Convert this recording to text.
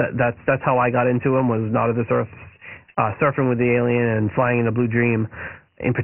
that, that's that's how I got into him was Not of this earth, uh, surfing with the alien and flying in a blue dream. In